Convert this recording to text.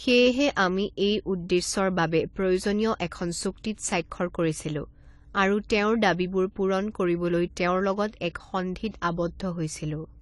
সেয়েহে, আমি এই উদ্দেশ্যৰ বাবে প্ৰয়োজনীয় এখন চুক্তিত স্বাক্ষৰ কৰিছিলোঁ আৰু তেওঁৰ দাবীবোৰ পূৰণ কৰিবলৈ তেওঁৰ লগত এক সন্ধিত আবদ্ধ হৈছিলোঁ।